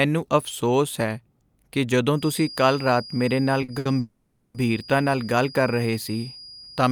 ਮੈਨੂੰ ਅਫ਼ਸੋਸ ਹੈ ਕਿ ਜਦੋਂ ਤੁਸੀਂ ਕੱਲ੍ਹ ਰਾਤ ਮੇਰੇ ਨਾਲ ਗੰਭੀਰਤਾ ਨਾਲ ਗੱਲ ਕਰ ਰਹੇ ਸੀ ਤਾਂ ਮੈਂ ਸੌਂ ਗਿਆ।